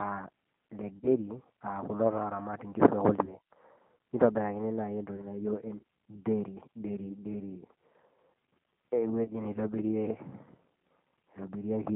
aa iledeiri kulo taa ooramat inkishu ekule nitobirakini naaji entoki naajio edeiri eweji neitobirieki